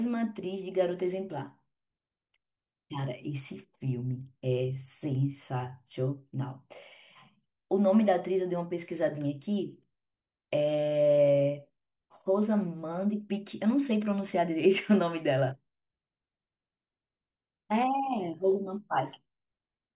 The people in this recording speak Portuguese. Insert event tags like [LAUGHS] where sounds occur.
atriz de Garota Exemplar. Cara, esse filme é sensacional. O nome da atriz eu dei uma pesquisadinha aqui. É Rosamund Pike. Eu não sei pronunciar direito [LAUGHS] o nome dela. É, Rosamund Pike.